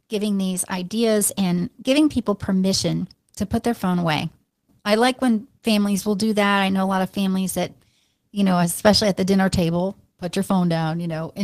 giving these ideas and giving people permission to put their phone away. I like when families will do that. I know a lot of families that, you know, especially at the dinner table, put your phone down, you know, and